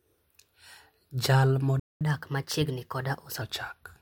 jal modak machiegni koda uso chak